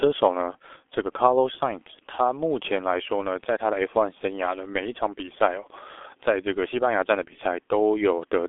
车手呢，这个 Carlos Sainz，他目前来说呢，在他的 F1 生涯的每一场比赛哦，在这个西班牙站的比赛都有得